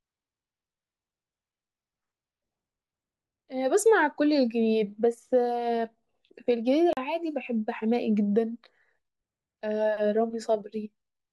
آه بسمع كل الجديد بس آه في الجديد العادي بحب حماقي جدا آه رامي صبري